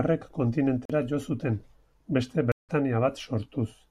kontinentera jo zuten, beste Bretainia bat sortuz.